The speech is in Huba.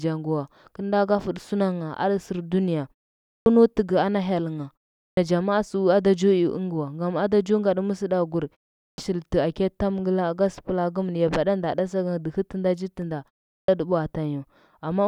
nachanga wa, kjina ka fɚtɚ sumangha aɗɚ sɚr duniya nau tɚga ɚna hyelngha nacha dzu aɗa cho i ɚngɚ wa ngam aɗa cho ngaɗi mɚsɚɗagkur shilta ɚdɚ tamingla aka sɚplaa ȝɚmɚn ya ngaɗɚ nda ɗa baganga dɚhɚ tɚnda cha tɚnda adatɚ bwaaɗanyi ya amma